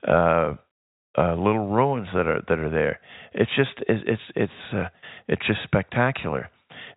uh, uh, little ruins that are that are there. It's just it's it's it's, uh, it's just spectacular.